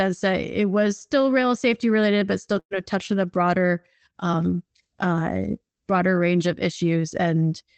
sense that it was still rail safety related, but still kind of touched on the broader um, uh, broader range of issues and